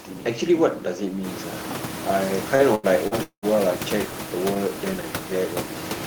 actually what's does it means ah I kind of like once in awhile I check the word then I forget what it